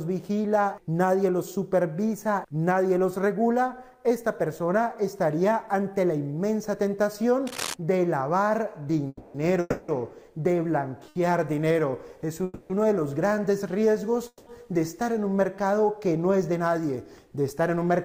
vigila, nadie los supervisa, nadie los regula esta persona estaría ante la inmensa tentación de lavar dinero, de blanquear dinero. Es uno de los grandes riesgos de estar en un mercado que no es de nadie, de estar en un